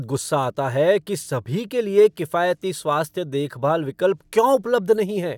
गुस्सा आता है कि सभी के लिए किफायती स्वास्थ्य देखभाल विकल्प क्यों उपलब्ध नहीं हैं।